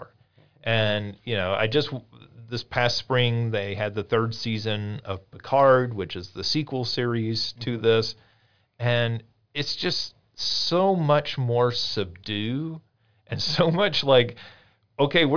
And you know, I just this past spring they had the third season of Picard, which is the sequel series to mm-hmm. this, and it's just so much more subdue and so much like okay, we're